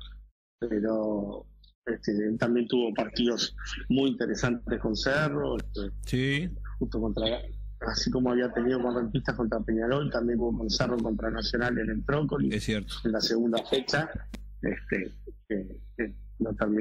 Pero este, también tuvo partidos muy interesantes con Cerro, este, justo contra, así como había tenido con Rampistas contra Peñarol, también tuvo con Cerro contra Nacional en el Trócoli. Es cierto. En la segunda fecha, este, lo